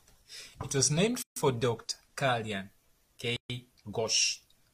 It was named for Doctor Kalyan K. Ghosh,